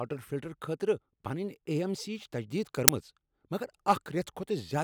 water filter خٲطرٕ پنٕنۍ A, M, C, H تجدید کٕرمٕژ مگر اکھ ریتھ کھۄتہٕ زیادٕ